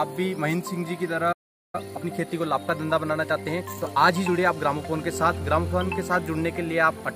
आप भी महेंद्र सिंह जी की तरह अपनी खेती को लाभ का धंधा बनाना चाहते हैं तो आज ही जुड़े आप ग्रामोफोन के साथ ग्रामोफोन के साथ जुड़ने के लिए आप